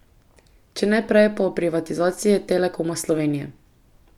Če ne prej pa ob privatizaciji Telekoma Slovenije.